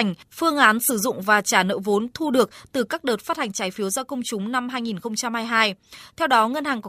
hành, phương án sử dụng và trả nợ vốn thu được từ các đợt phát hành trái phiếu ra công chúng năm 2022. Theo đó, ngân hàng có